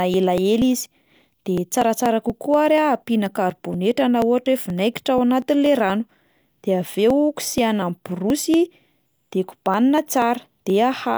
elaela izy, de tsaratsara kokoa ary a ampiana karibonetra na ohatra hoe vinaingitra ao anatin'le rano, de avy eo kosehana amin'ny borosy de kobanina tsara de ahaha.